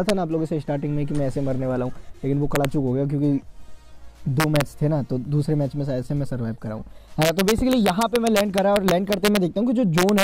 था ना आप लोगों से स्टार्टिंग में कि मैं ऐसे मरने वाला हूँ लेकिन वो कड़ा चुक हो गया क्योंकि दो मैच थे ना तो दूसरे मैच में शायद से मैं सर्वाइव कराऊँ है ना तो बेसिकली यहाँ पे मैं लैंड करा और लैंड करते मैं देखता हूँ कि जो जोन है